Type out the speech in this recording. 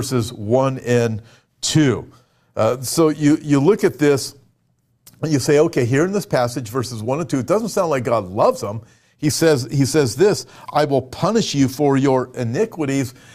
verses one and two. Uh, so you, you look at this and you say, okay, here in this passage, verses one and two, it doesn't sound like God loves them. He says, he says this, I will punish you for your iniquities,